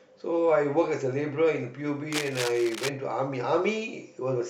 so I worked as a labourer in p_u_b and I went to army army was the